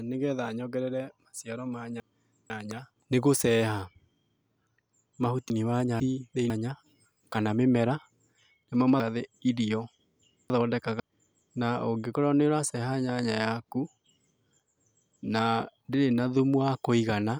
nĩgetha nyongerere maciaro ma nyanya, nĩ gũceha, mahuti thĩĩniĩ wa nyanya kana mĩmera nĩmo mathondekaga thĩ ĩrio, na ũngĩkorwo nĩ ũraceha nyanya yaku na ndĩrĩ na thumu wa kũigana,